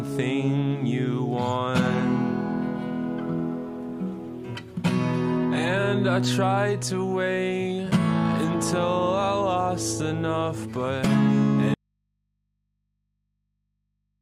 anything you want. And I tried to wait until I lost enough, but it